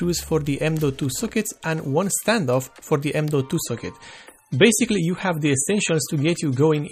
screws for the M.2 sockets and one standoff for the M.2 socket. Basically, you have the essentials to get you going